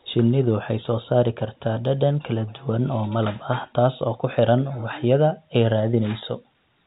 Shinnidu waxay soo saari kartaa dhadhan kala duwan oo malab ah taas oo ku xidhan ubaxyada ay raadinayso.